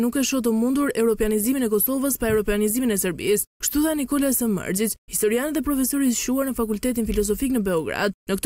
nuk e shoh të mundur europianizimin e Kosovës pa europianizimin e Serbisë. Kështu tha Nikola Sëmërgjic, historian dhe profesor i zhuar në Fakultetin Filozofik në Beograd. Në këtë